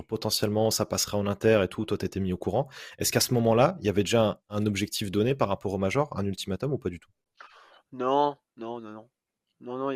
potentiellement ça passerait en inter et tout, toi t'étais mis au courant. Est-ce qu'à ce, moment-là, il y avait déjà un, objectif donné par rapport au Major, un ultimatum ou pas du tout Non, non, non, non. Non, non, il